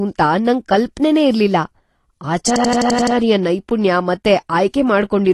ನಂಗ್‌ ಕಲ್ಪನೆನೇ ಇರ್ಲಿಲ್ಲ. ‌ಆಚಾರಿಯ ನೈಪುಣ್ಯ ಮತ್ತೆ ಆಯ್ಕೆಮಾಡ್ಕೊಂಡಿರೋ